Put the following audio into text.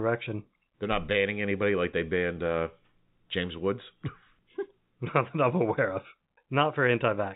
direction. They're not banning anybody like they banned uh, James Woods? Not that I'm aware of. Not for anti vax